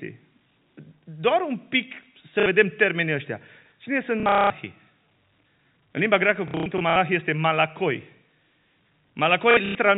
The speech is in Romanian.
Doar un pic să vedem termenii ăștia. Cine sunt Malachi? În limba greacă cuvântul malahi este malacoi. Malacoi literalmente